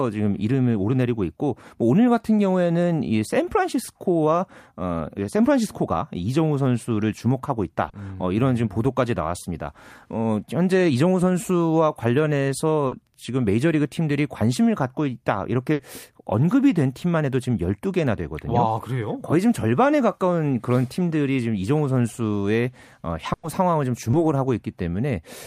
지금 이름을 오르내리고 있고 뭐 오늘 같은 경우에는 이 샌프란시스코와 어 예, 샌프란시스코가 이정우 선수를 주목하고 있다. 어 음. 이런 지금 보도까지 나왔습니다. 어 현재 이정우 선수와 관련해서 지금 메이저리그 팀들이 관심을 갖고 있다 이렇게 언급이 된 팀만 해도 지금 12개나 되거든요. 와, 그래요? 거의 지금 절반에 가까운 그런 팀들이 지금 이정우 선수의 어, 향후 상황을 좀 주목을 하고 있기 때문에